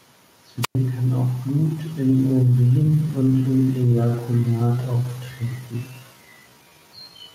Zudem kann auch Blut in Urin und im Ejakulat auftreten.